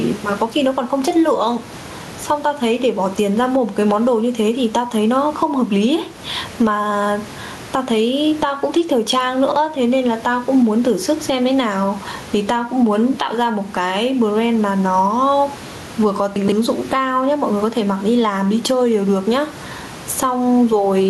mà có khi nó còn không chất lượng xong tao thấy để bỏ tiền ra mua một cái món đồ như thế thì tao thấy nó không hợp lý ấy. mà tao thấy tao cũng thích thời trang nữa thế nên là tao cũng muốn thử sức xem thế nào thì tao cũng muốn tạo ra một cái brand mà nó vừa có tính ứng dụng cao nhé mọi người có thể mặc đi làm đi chơi đều được nhá xong rồi